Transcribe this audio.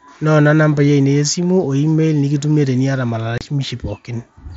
noona nambai aainei esimu o email nikitumie teniata malalamishi pooki